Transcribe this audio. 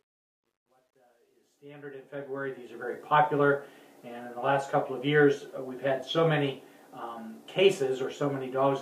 is what uh, is standard in February. These are very popular. And in the last couple of years, uh, we've had so many um, cases or so many dogs